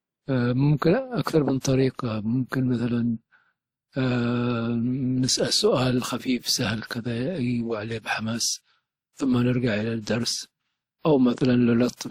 ممكن، أكثر من طريقة. ممكن مثلا نسأل سؤال خفيق سهل كذا يجيبوا عليه بحماس لما نرجع الى الدرس، او مثلا نلطف